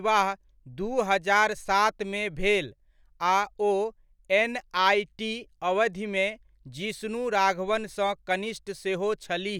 विवाह दू हजार सातमे भेल, आ ओ एन.आइ.टी. अवधिमे जिष्णु राघवनसँ कनिष्ठ सेहो छलीह।